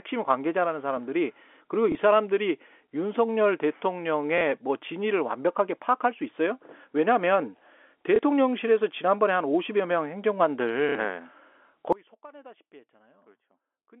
핵심 관계자라는 사람들이 그리고 이 사람들이 윤석열 대통령의 뭐 진위를 완벽하게 파악할 수 있어요? 왜냐하면 대통령실에서 지난번에 한 50여 명 행정관들 네. 거의 근데